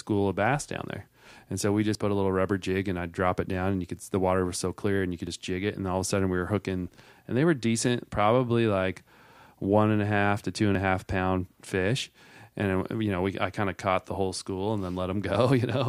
school of bass down there. And so we just put a little rubber jig and I'd drop it down and you could, the water was so clear and you could just jig it. And all of a sudden we were hooking and they were decent, probably like one and a half to two and a half pound fish. And, you know, we, I kind of caught the whole school and then let them go, you know,